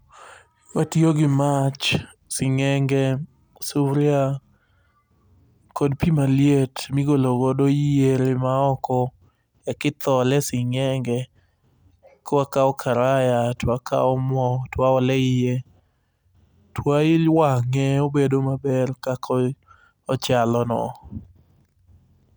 Watiyo gi mach, sing'enge, suria kod pi maliet migolo godo yiere maoko. Ekithole e sing'enge, eka wakawo karaya to wakawo mo to waolo eiye, toiwang'e obedo maber kaka ko ochalono.